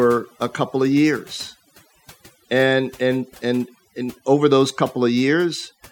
over a couple of years, and and and and over those couple of years,